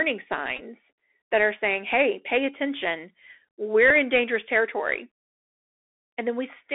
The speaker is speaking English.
signs that are saying, hey, pay attention, we're in dangerous territory. And then we